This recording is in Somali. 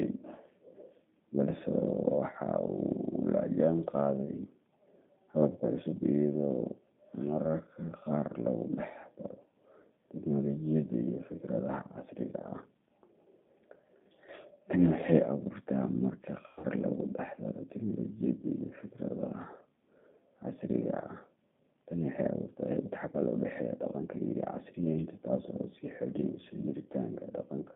balse waxa uu la jaanqaaday hababka cusub, iyadoo mararka qaar lagu dhex daro tiknoolajiyada iyo fikradaha casriga ah. Tani waxay abuurtaa isdhexgal u dhexeeya dhaqanka iyo casriyeynta, taas oo sii xoojinaysa jiritaanka dhaqanka